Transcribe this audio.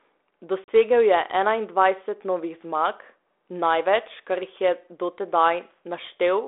Dosegel je enaindvajset novih zmag, največ, kar jih je do tedaj naštel